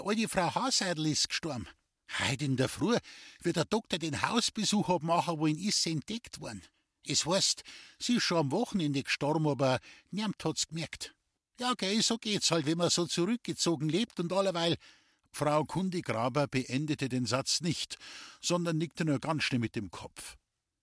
alte Frau Haseidl ist gestorben. Heute in der Früh wird der Doktor den Hausbesuch abmachen, wo ihn ist, entdeckt worden. Es heißt, sie ist schon am Wochenende gestorben, aber niemand hat's gemerkt. Ja, okay, so geht's halt, wenn man so zurückgezogen lebt und allerweil. Frau Kundigraber beendete den Satz nicht, sondern nickte nur ganz schnell mit dem Kopf.